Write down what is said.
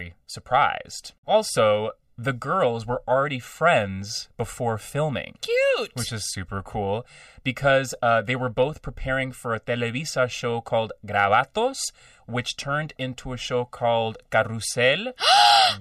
surprised. Also, the girls were already friends before filming. Cute! Which is super cool because uh, they were both preparing for a Televisa show called Gravatos, which turned into a show called Carrusel.